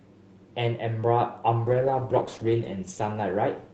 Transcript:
an umbrella blocks rain and sunlight right